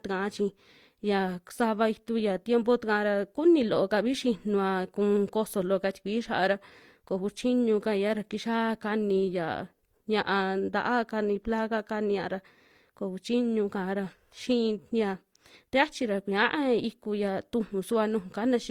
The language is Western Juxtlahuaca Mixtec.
takaa chi, ya sava itu ya tiempo takaa ra kuni loo kavi xinua ku koso looka tikui xia'a ra, ko kuu chiñu kaira kixia kani yaa ña'a nta'a kani taa'ka kani ña'a ra ko kuchiñu kaa'ra xii ya ta xiachji ra kuñiaa iku yaa tuju suva nuju kaana